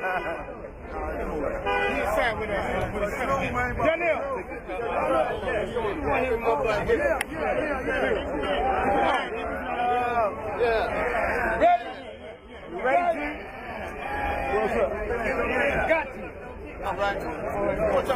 side with With us. Daniel. Yeah, yeah, yeah. Ready? ready, What's up? Got you. All right. What's